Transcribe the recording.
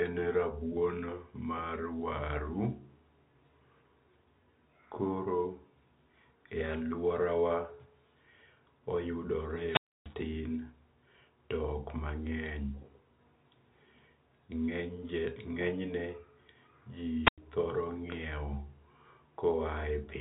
en rabuon mar waru, koro e aluorawa oyudore matin to ok mange'ny, ngenyne ji thoro nyiewo koyae